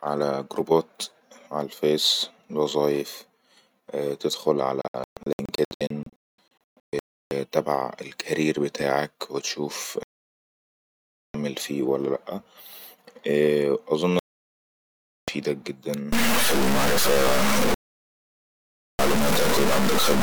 علي جروبات على الفيس وظايف تدخل على لندن ان تبع الكارير بتاعك وتشوف تكمل فيه ولا لأ اظن هتفيدك جدا في المعرفة معلوماتك يبئا عندك خبرة